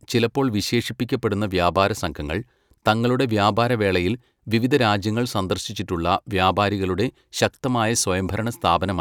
ചിലപ്പോൾ വിശേഷിപ്പിക്കപ്പെടുന്ന വ്യാപാരസംഘങ്ങൾ, തങ്ങളുടെ വ്യാപാരവേളയിൽ വിവിധ രാജ്യങ്ങൾ സന്ദർശിച്ചിട്ടുള്ള വ്യാപാരികളുടെ ശക്തമായ സ്വയംഭരണ സ്ഥാപനമായിരുന്നു.